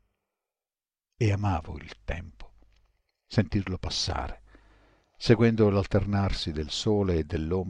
E amavo il tempo, sentirlo passare, seguendo l'alternarsi del sole e dell'ombra